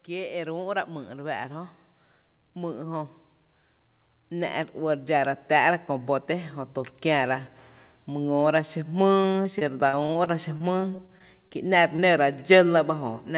kiee’ e re úú’ra ‘myy’ re fáá’ra jö; ‘myy’ jö ‘nⱥ’ re uɇɇ re dxára re tⱥⱥ’ ra köö bóte jötu re kiära my ngööra xí jmýý xire dsa úú’ra xí jmýý jkí ´nⱥ’ re nóóra dxó lɇ ba e jö,